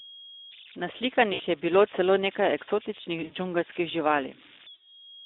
Naslikanih je bilo celo nekaj eksotičnih džungelskih živali.